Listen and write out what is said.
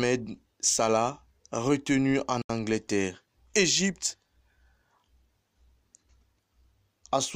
Salah, retenu en Angleterre. Égypte a